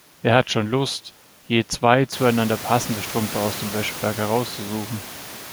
Wer hat schon Lust, je zwei zueinander passende Strümpfe aus dem Wäscheberg herauszusuchen?